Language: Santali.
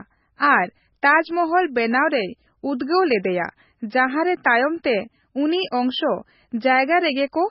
ᱟᱨ ᱛᱟᱡᱽᱢᱚᱦᱚᱞ ᱵᱮᱱᱟᱣ ᱨᱮᱭ ᱩᱫᱽᱜᱟᱹᱣ ᱞᱤᱫᱤᱭᱟ, ᱡᱟᱦᱟᱨᱮ ᱛᱟᱭᱚᱢᱛᱮ ᱩᱱᱤ ᱚᱱᱥ ᱡᱥᱭᱜᱥ ᱨᱮ ᱜᱮ ᱠᱚ